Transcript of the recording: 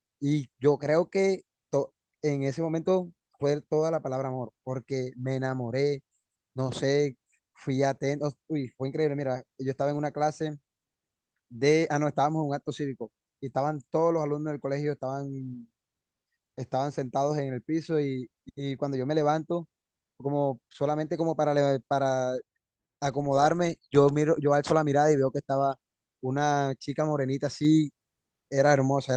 Y yo creo que to- en ese momento fue toda la palabra amor, porque me enamoré, no sé, fui atento, uy, fue increíble. Mira, yo estaba en una clase de, ah, no, estábamos en un acto cívico y estaban todos los alumnos del colegio, estaban, estaban sentados en el piso y, y cuando yo me levanto, como solamente como para, le- para acomodarme, yo miro, yo alzo la mirada y veo que estaba una chica morenita así era hermosa,